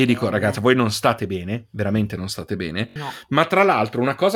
dico, ragazzi, voi non state bene, veramente non state bene. No. Ma tra l'altro, una cosa